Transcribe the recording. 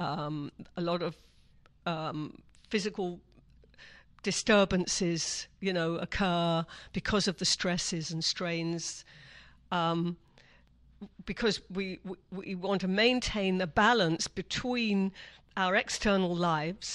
um, a lot of um, physical disturbances, you know, occur because of the stresses and strains. Um, because we, we want to maintain a balance between our external lives